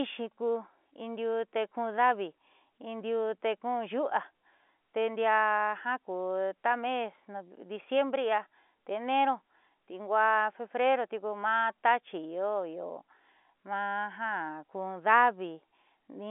vixi ku in diuu te kun davi in diuu te kun yu'ua tee ndiaa ja ku taa mes diciembre ia enero, febrero tiuku maa taachi io io maa ja kun davi